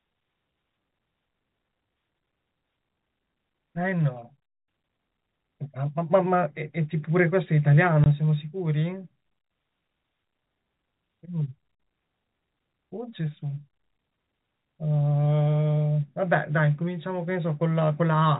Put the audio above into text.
La E no. Ma, ma, ma- ma- e, e tipo pure questo è italiano, siamo sicuri? Mm. Oh Gesù. Uh, vabbè, dai, cominciamo che ne so, con la, con la